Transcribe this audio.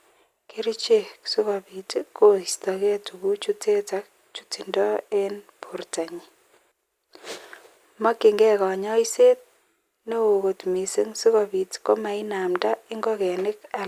kerchek sikobit koistaigei tuguk chuteton chetindoi en bortanyin makingeibkanyoiset neo kot mising sikobit komainamda ingogenik